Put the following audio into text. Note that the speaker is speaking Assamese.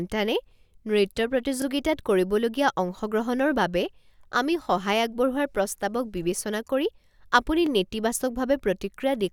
সন্তানে নৃত্য প্ৰতিযোগিতাত কৰিবলগীয়া অংশগ্ৰহণৰ বাবে আমি সহায় আগবঢ়োৱাৰ প্ৰস্তাৱক বিবেচনা কৰি আপুনি নেতিবাচকভাৱে প্ৰতিক্ৰিয়া